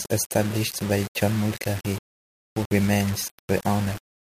established by John Mulcahy, who remains the owner.